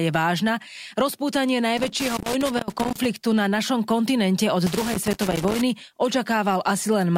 je vážna, rozpútanie najväčšieho vojnového konfliktu na našom kontinente od druhej svetovej vojny očakával asi len